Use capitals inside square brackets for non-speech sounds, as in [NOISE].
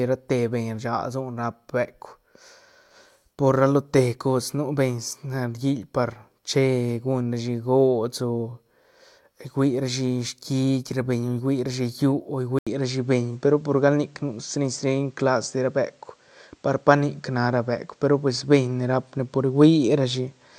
ra te beñ rsag lsone rap beuk por ra lo te cos nu beñ [HESITATION] riil par che guñ rashi gots o hui rashi shiit ra steñ hui rashi llu o hui rashi beñ pe ru por gal nic nu sreñ-sreñ clas de ra beuk par pa nic nac ra beuk pe ru pues beñ ne rap beñ por hui rashi